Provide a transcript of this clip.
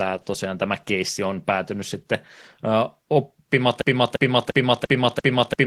tämä, tosiaan tämä keissi on päätynyt sitten oppimateriaaliksi